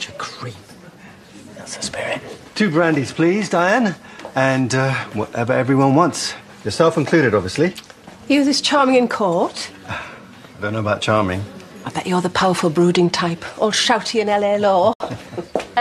a creep. That's the spirit. Two brandies, please, Diane. And uh, whatever everyone wants. Yourself included, obviously. You this charming in court? I don't know about charming. I bet you're the powerful, brooding type, all shouty in LA law.